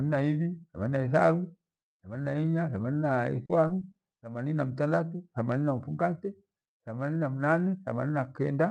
na ibhi, thamanini na itharu, thamanini na inya, thamanini na ithanu, thamanini na mtandatu, thamanini na mfungete, thamanini na mnane, thamanini na kenda,